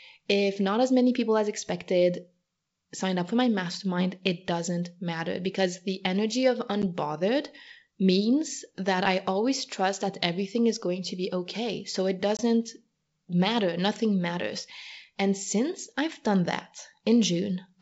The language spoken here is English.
If not as many people as expected signed up for my mastermind, it doesn't matter because the energy of unbothered means that I always trust that everything is going to be okay. So it doesn't matter, nothing matters. And since I've done that in June,